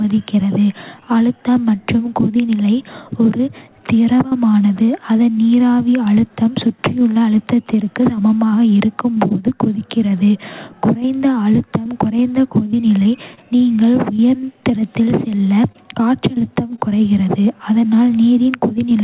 அனுமதிக்கிறது. அழுத்தம் மற்றும் கொதிநிலை ஒரு திரவமானது அதன் நீராவி அழுத்தம் சுற்றியுள்ள அழுத்தத்திற்கு சமமாக இருக்கும் போது கொதிக்கிறது. குறைந்த அழுத்தம், குறைந்த கொதிநிலை நீங்கள் உயரத்தில் செல்ல, காற்றழுத்தம் குறைகிறது, அதனால் நீரின் கொதிநிலையும்